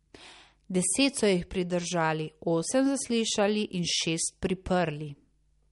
Deset so jih pridržali, osem zaslišali in šest priprli.